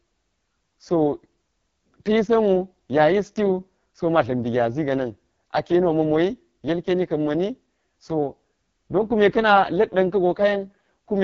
so ta̱ yisa̱n wu ya yis tiwu so ma dla̱m bi gyazi ga̱ na̱n akɛ yeni wo ma̱ mowi yelkeni kau ma̱ni, so don kume ka̱na la̱d ɗa̱nka̱ go kayen